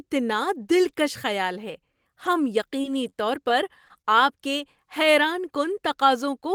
کتنا دلکش خیال ہے! ہم یقینی طور پر آپ کے حیران کن تقاضوں کو